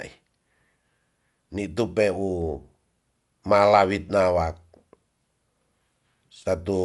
nai nitu peu mala witnawak satu